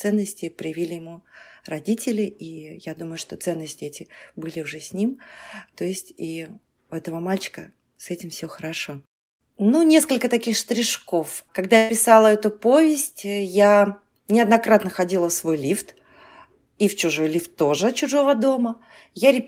ценности привили ему родители, и я думаю, что ценности эти были уже с ним. То есть и у этого мальчика с этим все хорошо. Ну, несколько таких штришков. Когда я писала эту повесть, я неоднократно ходила в свой лифт, и в чужой лифт тоже чужого дома. Я